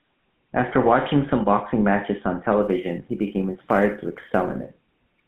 After watching some boxing matches on television, he became inspired to excel in it.